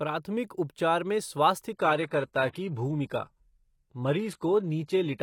प्राथमिक उपचार में स्वास्थ्य कार्यकर्ता की भूमिका मरीज को नीचे लिटा